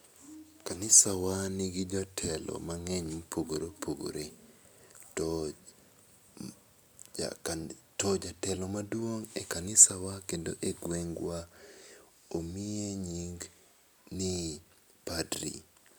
Kanisa wa ni gi jotelo mang'eny ma opogore opogore. To jatelo maduong' e kanisa wa kendo e gwengwa omiye nying ni padri.